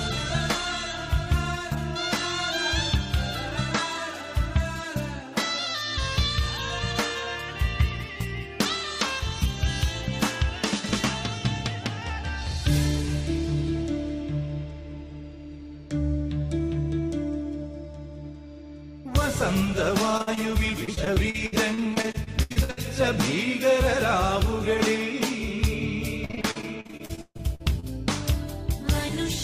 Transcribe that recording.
അമൃതവായുവിൽ വിഷബീജങ്ങൾ വിതച്ച ഭീകരരാവുകളിൽ